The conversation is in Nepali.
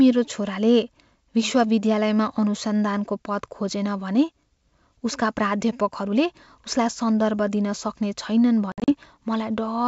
मेरो छोराले विश्वविद्यालयमा अनुसन्धानको पद खोजेन भने, उसका प्राध्यापकहरूले उसलाई सन्दर्भ दिन सक्ने छैनन् भन्ने मलाई डर